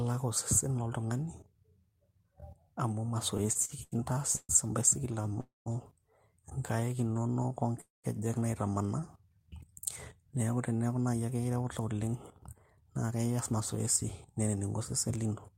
kelak osesen oltungani amu masoesi kintaas embaisikil amu nkaik inonok onkejek naitamanaa.